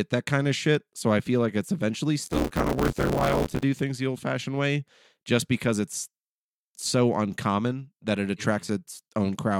that kind of shit. So I feel like it's eventually still kind of worth their while to do things the old fashioned way just because it's so uncommon that it attracts its own crowd